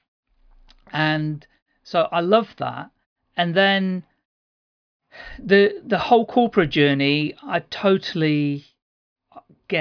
And so I love that. And then the the whole corporate journey, I totally get